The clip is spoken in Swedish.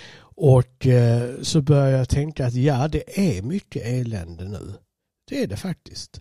Och eh, så börjar jag tänka att ja, det är mycket elände nu. Det är det faktiskt.